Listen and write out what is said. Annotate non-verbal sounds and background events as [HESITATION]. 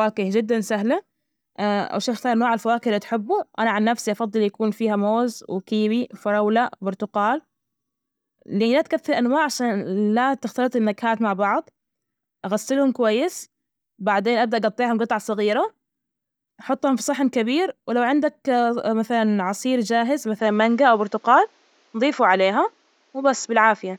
الفواكه جدا سهلة [HESITATION] أول شي نوع الفواكه إللي تحبه أنا عن نفسي أفضل يكون فيها موز وكيوي وفراولة وبرتقال. ليه لأ تكثر الأنواع عشان لا تختلط النكهات مع بعض، غسلهم كويس، بعدين أبدأ أجطعهم جطع صغيرة أحطهم في صحن كبير، ولو عندك [HESITATION] مثلا عصير جاهز مثلا مانجا أو برتقال ضيفوا عليها وبس بالعافية.